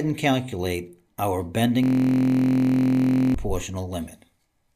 and calculate our bending proportional limit.